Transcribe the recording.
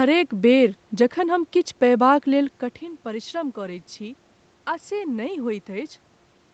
हरेक बेर जखन हम किछु पयबाक लेल कठिन परिश्रम करैत छी आ से नहि होइत अछि